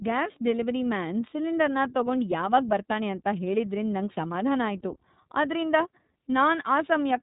gas delivery man ಸಿಲಿಂಡರ್‌ನ ತಗೊಂಡ್ ಯಾವಾಗ್ ಬರ್ತಾನೆ ಅಂತ ಹೇಳಿದ್ರಿಂದ್ ನಂಗ್ ಸಮಾಧಾನ ಆಯ್ತು, ಆದ್ರಿಂದ ನಾನ್ ಆ ಸಮ್ಯಕ್ಕೆ